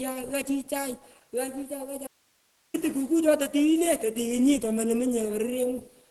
chichay gha chichay wechara, kutukutu chototighune kitighunyi tomolumunyinye pororyengu